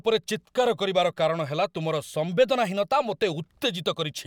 ଉପରେ ଚିତ୍କାର କରିବାର କାରଣ ହେଲା ତୁମର ସମ୍ବେଦନାହୀନତା ମୋତେ ଉତ୍ତେଜିତ କରିଛି।